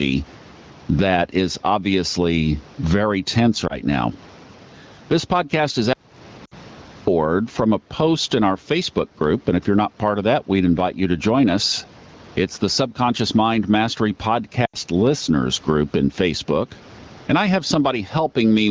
that is obviously very tense right now? This podcast is springboard from a post in our Facebook group, and if you're not part of that, we'd invite you to join us. It's the Subconscious Mind Mastery Podcast Listeners Group in Facebook. And I have somebody helping me